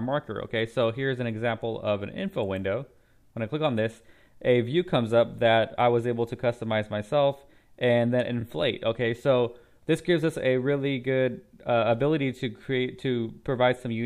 marker, okay? So here's an example of an info window. When I click on this, a view comes up that I was able to customize myself and then inflate, okay? So this gives us a really good uh, ability to create to provide some